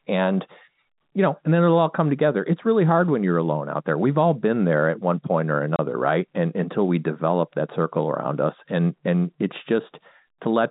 and you know, and then it'll all come together. It's really hard when you're alone out there. We've all been there at one point or another, right? And until we develop that circle around us and and it's just to let